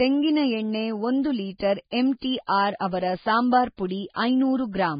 ತೆಂಗಿನ ಎಣ್ಣೆ ಒಂದು ಲೀಟರ್ ಎಮ್ ಟಿ ಆರ್‌ ಅವರ ಸಾಂಬಾರ್ ಪುಡಿ ಐನೂರು ಗ್ರಾಮ್.